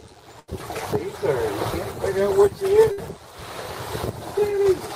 can't figure out what she is.